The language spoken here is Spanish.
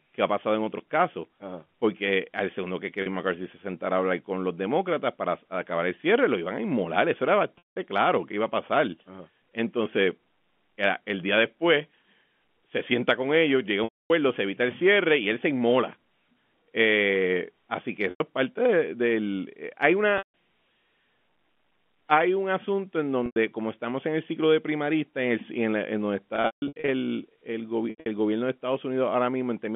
que ha pasado en otros casos. Porque al segundo que Kevin McCarthy se sentara a hablar con los demócratas para acabar el cierre, lo iban a inmolar. Eso era bastante claro que iba a pasar. Entonces, el día después, se sienta con ellos, llega a acuerdo, se evita el cierre y él se inmola. Eh, así que eso es parte del... Eh, hay una... Hay un asunto en donde, como estamos en el ciclo de primarista, en, en, donde está el el, gobierno de Estados Unidos ahora mismo en términos